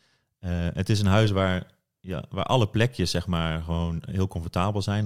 het is een huis waar, ja, waar alle plekjes, zeg maar, gewoon heel comfortabel zijn.